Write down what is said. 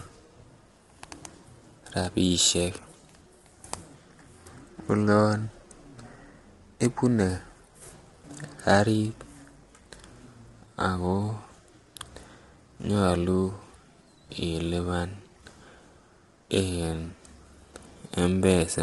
rabisiek olon ibune karit ako nyolu ilipan en mpesa